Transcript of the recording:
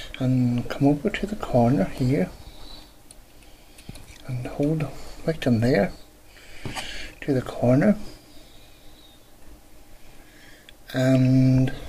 and come over to the corner here and hold right in there to the corner and